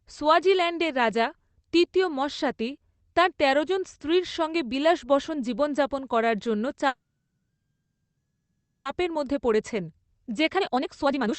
সোয়াজিল্যান্ডের রাজা, তৃতীয় মস্বাতী, তার তেরোজন স্ত্রীর সঙ্গে বিলাসব্যসন জীবনযাপন করার জন্য চাপের মধ্যে পড়েছেন, যেখানে অনেক সোয়াজি মানুষ